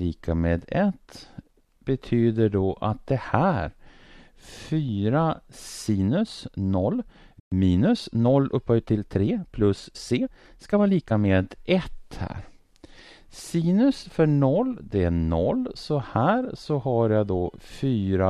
lika med 1 betyder då att det här 4 sinus 0 minus 0 upphöjt till 3 plus c ska vara lika med 1 här. Sinus för 0, det är 0. Så här så har jag då 4